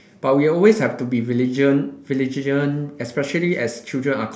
but we always have to be vigilant vigilant especially as children are